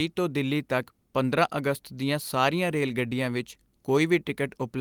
ਤੋਂ ਦਿੱਲੀ ਤੱਕ ਪੰਦਰਾਂ ਅਗਸਤ ਦੀਆਂ ਸਾਰੀਆਂ ਰੇਲਗੱਡੀਆਂ ਵਿਚ ਕੋਈ ਵੀ ਟਿਕਟ